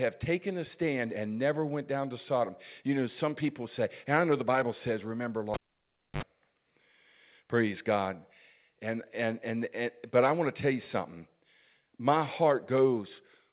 have taken a stand and never went down to Sodom, you know, some people say, and I know the Bible says, remember Lot's Praise God. And, and, and, and but I want to tell you something. My heart goes